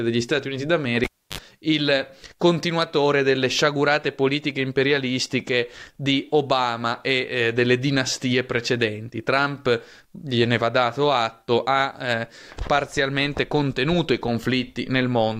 degli Stati Uniti d'America, il continuatore delle sciagurate politiche imperialistiche di Obama e eh, delle dinastie precedenti. Trump, gliene va dato atto, ha eh, parzialmente contenuto i conflitti nel mondo